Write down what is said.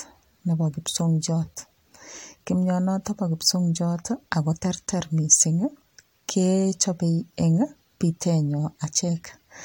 nebo kipsongiot kimionoto po kipsongiot koterter mosiy kechopei en bitenyo achek